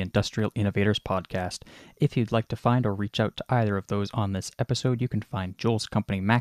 Industrial Innovators Podcast. If you'd like to find or reach out to either of those on this episode, you can find Joel's company